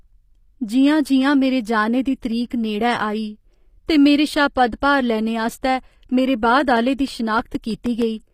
जि'यां जि'यां मेरे जाने दी तरीक नेड़ै आई ते मेरे शा पदभार लैने आस्तै मेरे बाद आह्‌ले दी शनाखत कीती गेई